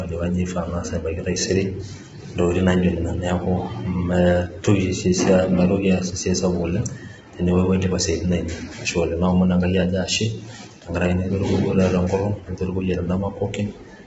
ajo kainyioo ishiaa naas ebaiki taisere ntokitin naijo nena neku maitoki oshi aas esiai sapuk oleng teniaku aidipa siatin ainei ,naomon Enkai ashe tenkaraki nitorikwo yiook tenkolong ,nitoriko yiook tendama pooki,